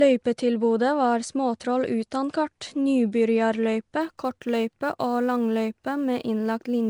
Løypetilbodet var småtroll utan kart, nybyrjarløype, kortløype og langløype med innlagt